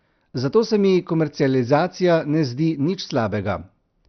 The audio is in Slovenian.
Zato se mi komercializacija ne zdi nič slabega.